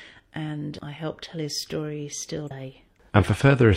and I help tell his story still today. And for further